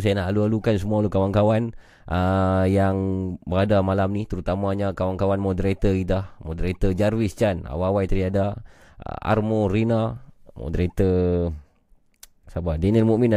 saya nak alu-alukan semua lu kawan-kawan uh, Yang berada malam ni Terutamanya kawan-kawan moderator kita Moderator Jarvis Chan Awai-awai tadi ada uh, ah, Armo Rina Moderator Sabar Daniel Mukmin